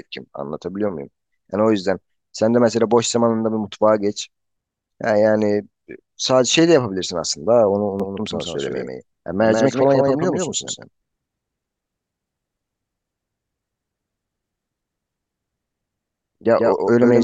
zevkim. Anlatabiliyor muyum? Yani o yüzden sen de mesela boş zamanında bir mutfağa geç. Ha, yani sadece şey de yapabilirsin aslında. Ha, Onu unuttum sana söylemeyi. Ya mercimek falan yapabiliyor musun sen? Ya o, öyle